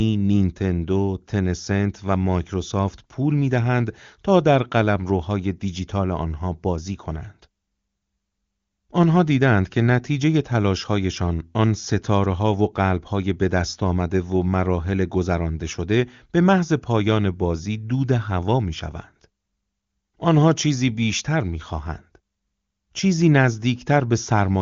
نینتندو، تنسنت و مایکروسافت پول می دهند تا در قلم روهای دیجیتال آنها بازی کنند. آنها دیدند که نتیجه تلاشهایشان آن ها و قلب‌های به دست آمده و مراحل گذرانده شده به محض پایان بازی دود هوا می شوند. آنها چیزی بیشتر می چیزی نزدیکتر به